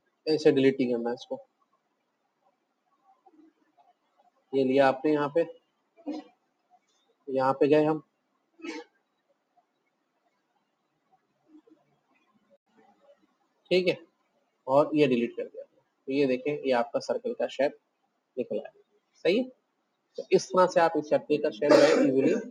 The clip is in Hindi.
ऐसे डिलीट ही करना इसको ये लिया आपने यहाँ पे यहाँ पे गए हम ठीक है और ये डिलीट कर दिया तो ये देखें ये आपका सर्कल का शेप निकला है सही है तो इस तरह से आप इस सर्कल का शेप जो इजिली